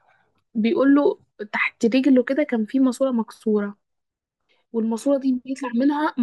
بيقول له تحت رجله كده كان في ماسورة مكسورة والماسورة دي بيطلع منها